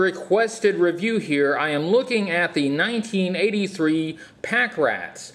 requested review here. I am looking at the 1983 Pack Rats.